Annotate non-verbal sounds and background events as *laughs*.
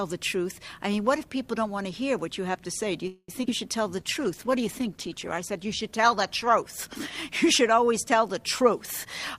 the truth? I mean, what if people don't want to hear what you have to say? Do you think you should tell the truth? What do you think, teacher? I said, You should tell the truth. *laughs* you should always tell the truth,